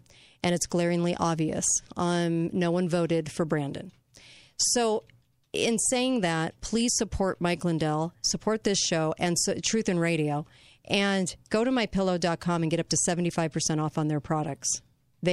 And it's glaringly obvious. Um, no one voted for Brandon. So, in saying that, please support Mike Lindell, support this show and so, Truth and Radio, and go to mypillow.com and get up to 75% off on their products.